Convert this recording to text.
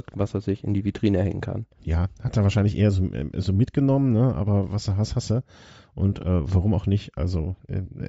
was er sich in die Vitrine hängen kann. Ja, hat er wahrscheinlich eher so, äh, so mitgenommen, ne? aber was er hasse, hasse. Und äh, warum auch nicht? Also, äh,